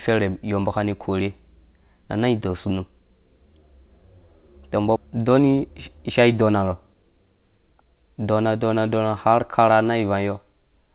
ifɛrhɛ iyɔ umbɔ aka isaka korhe na anang idɔsu unum utɔ umbɔ adɔni isha idonrɔ, dɔna dɔna dɔna har akara anaã ivang iyɔɔ